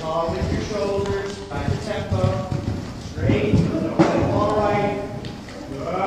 tall with your shoulders.